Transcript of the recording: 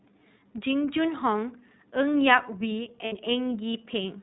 Jing Jun Hong Ng Yak Whee and Eng Yee Peng